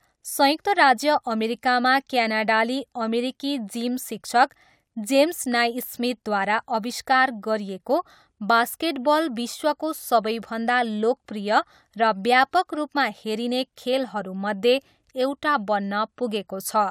संयुक्त राज्य अमेरिकामा क्यानाडाली अमेरिकी जिम शिक्षक जेम्स नाइस्मिथद्वारा आविष्कार गरिएको बास्केटबल विश्वको सबैभन्दा लोकप्रिय र व्यापक रूपमा हेरिने खेलहरूमध्ये एउटा बन्न पुगेको छ।